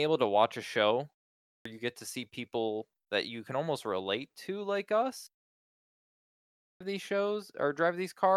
able to watch a show you get to see people that you can almost relate to like us these shows or drive these